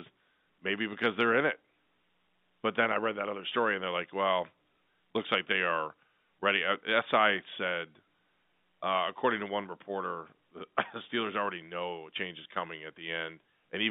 Maybe because they're in it. But then I read that other story and they're like, well, looks like they are ready. Uh, SI said, uh, according to one reporter, the Steelers already know changes coming at the end, and even